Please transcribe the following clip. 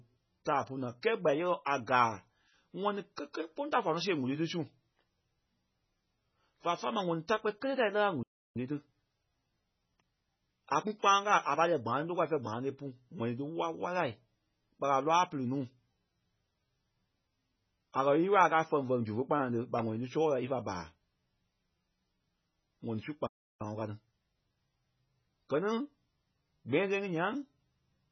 taa pú naa. Kɛɛ gbayɔlɔ a gáa ŋɔni kékelee kpîŋ ta fa ŋɔnɔ see ŋ̀úrui ti su. Va faa ma ŋɔni ta kpɛni kélee ta e lɛɣɛ a ŋ̀úrui ti. A kpîŋ kpãaŋ káa a pâi lɛɛ gbãaŋ ti lókwa fɛ̂ɛ gbãaŋ ti e pú. ŋɔni ti wa walaa. ɓa kɛ́ a lɔɓa pili nuu, a kɛ̀ í lɔɓa káa fɛŋ-fɛŋ zu fé gbanaŋ ti ɓa ŋ̀ɔnii ti sɔ̂ɔ la ífa baa. ŋɔni su kpanaŋɔɔ kaa ti. Gɛ ni gbɛɛ-tɛ̃ɛ ŋí nyaŋ.